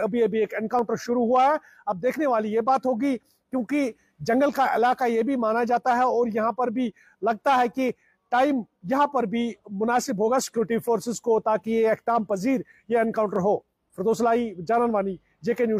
अभी अभी एक एनकाउंटर शुरू हुआ है अब देखने वाली ये बात होगी क्योंकि जंगल का इलाका ये भी माना जाता है और यहाँ पर भी लगता है कि टाइम यहाँ पर भी मुनासिब होगा सिक्योरिटी फोर्सेस को ताकि ये अख्ताम पजीर ये एनकाउंटर हो फिर जानन वानी जेके न्यूज